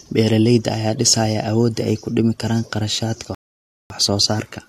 Beeralayda ayaa dhisaya awoodda ay ku dhimi karaan kharashaadka wax soo saarka.